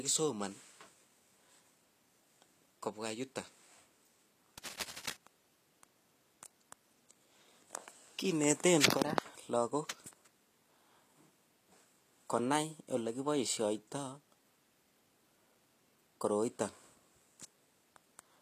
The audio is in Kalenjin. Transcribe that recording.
chekisomani kobwa yuto kineten koraa lagok konai yekiboishendo koroitoon